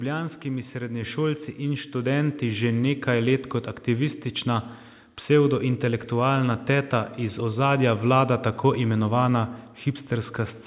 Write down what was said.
ljubljanskimi srednješolci in študenti že nekaj let kot aktivistična psevdointelektualna teta iz ozadja vlada tako imenovana hipsterska